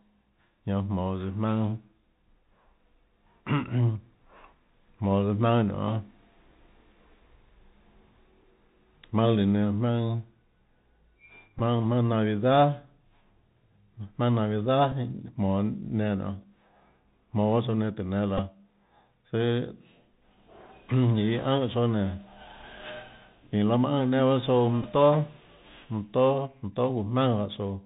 ñanã jmonå tsøã jmaønâ jmonå tsøã jmaønâ nionê jmaønâ lùã nenã jmaønâ jmaønâ jmaønâ navidad jmaønâ navidad jmonå nenã nionê jmonåbaâ tsouã nénâtùhå nénâ laã søâ iã ùnhã tsouã nénå çínhå laã manã ùnhã nenã bahâ tsouã mønã tóàmønã tóà çuuã jmaønà juáhã tsouã.